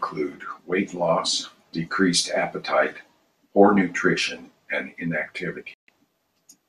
include weight loss, decreased appetite, poor nutrition, and inactivity.